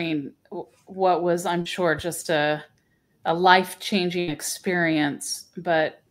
what was, I'm sure, just a a life changing experience. But